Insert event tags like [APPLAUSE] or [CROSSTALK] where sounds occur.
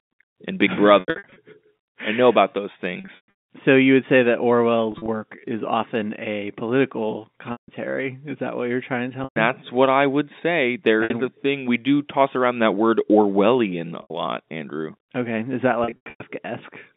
and big brother. I know about [LAUGHS] those things. So you would say that Orwell's work is often a political commentary. Is that what you're trying to tell That's what I would say. There and is thing we do toss around that word Orwellian lot, Andrew. Okay. Is that like Kafkaesque?